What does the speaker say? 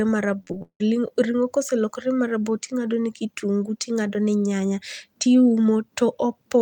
marabuor, ringo' koselokre marabuor tingadone kitungu tingadone nyanya tiumo to